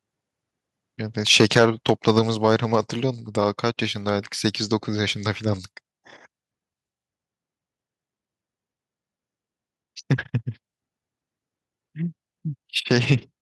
Yani şeker topladığımız bayramı hatırlıyor musun? Daha kaç yaşındaydık? Sekiz, dokuz yaşında falan. Şey,